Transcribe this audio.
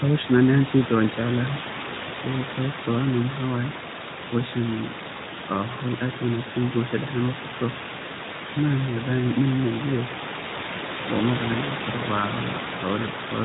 howshan ani ahanteyda wa jeclahay sawabto ah waxa waye howshan wa howl aad uwanagsan in bulshada dhededa luguqabto mananecbiyo oo mabalanici karo oo xolo